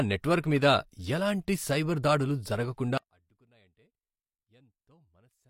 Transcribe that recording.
network మీద ఎలాంటి cyber దాడులు జరగకుండా మనశ్శాంతిగా